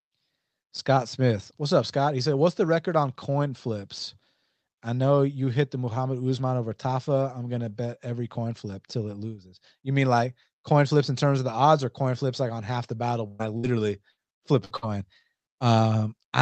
Scott Smith. What's up, Scott? He said, What's the record on coin flips? I know you hit the Mohammed Usman over Tafa. I'm gonna bet every coin flip till it loses. You mean like coin flips in terms of the odds or coin flips like on half the battle when I literally flip a coin? Um, I